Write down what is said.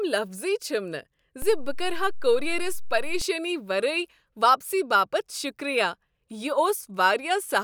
لفظٕے چھِم نہ زِ بہ کرٕ ہا کوریرس پریشانی ورٲے واپسی باپت شکریہ ۔ یہ اوس واریاہ سہل